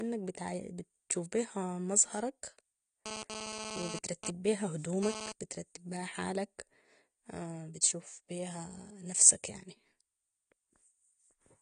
انك- بتشوف بيها مظهرك وبترتب بيها هدومك بترتب بيها حالك بتشوف بيها نفسك يعني